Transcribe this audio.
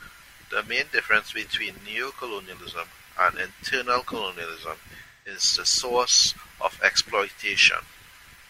The main difference between neocolonialism and internal colonialism is the source of exploitation.